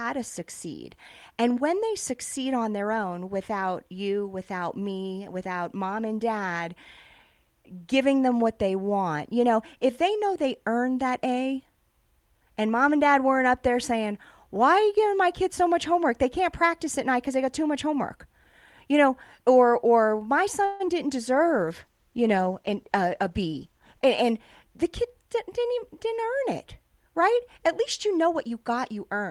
to succeed. And when they succeed on their own without you, without me, without mom and dad giving them what they want, you know, if they know they earned that A and mom and dad weren't up there saying, why are you giving my kids so much homework? They can't practice at night because they got too much homework. You know, or or my son didn't deserve, you know, an, uh, a B, and, and the kid didn't even, didn't earn it right? At least you know what you got, you